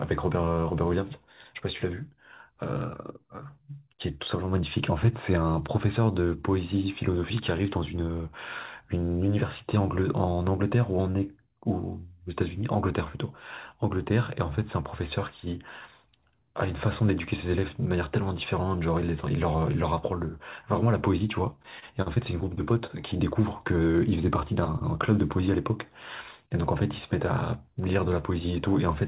avec Robert, Robert Williams. Je sais pas si tu l'as vu. Euh, qui est tout simplement magnifique. En fait, c'est un professeur de poésie philosophique qui arrive dans une, une université anglo- en Angleterre ou en É- ou aux États-Unis, Angleterre plutôt. Angleterre, et en fait, c'est un professeur qui a une façon d'éduquer ses élèves d'une manière tellement différente, genre il, les, il, leur, il leur apprend le, enfin, vraiment la poésie, tu vois. Et en fait, c'est une groupe de potes qui découvrent qu'ils faisaient partie d'un club de poésie à l'époque. Et donc, en fait, ils se mettent à lire de la poésie et tout. Et en fait,